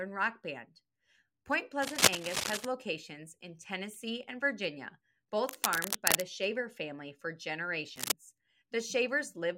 rock band. Point Pleasant Angus has locations in Tennessee and Virginia, both farmed by the Shaver family for generations. The Shavers live